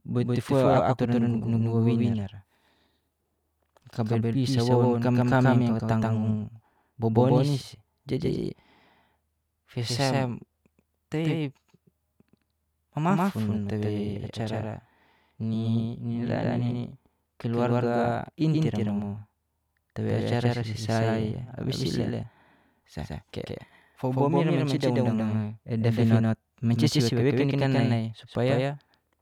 boitifua aku turan nugu wawinara, kabel pis'awo kam kam yang tanggung bobonis. Jadi fisam tei ma'mafun matawe acara ni la keluarga intiramo tawe acara selesai abis itu lai kaya fuabumena mancida undang dafinot mancisi weka-weka nikan supaya